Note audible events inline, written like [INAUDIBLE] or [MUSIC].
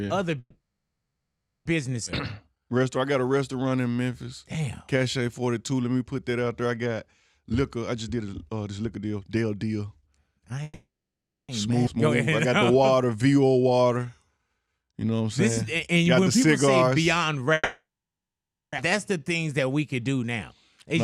other businesses well. [CLEARS THROAT] Restaurant. I got a restaurant in Memphis. Damn. Cache 42. Let me put that out there. I got liquor. I just did a, uh, this liquor deal, Dale deal. I ain't smooth, smooth. Yo, I got the [LAUGHS] water, VO water. You know what I'm saying? This is, and you when people cigars. say beyond thats the things that we could do now. no,